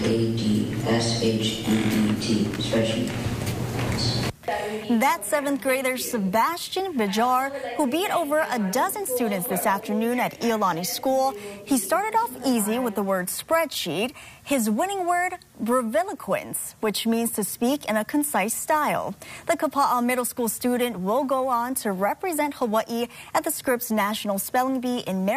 Spreadsheet. That seventh grader Sebastian Bejar, who beat over a dozen students this afternoon at Iolani School. He started off easy with the word spreadsheet, his winning word, breviloquence, which means to speak in a concise style. The Kapa'a Middle School student will go on to represent Hawaii at the Scripps National Spelling Bee in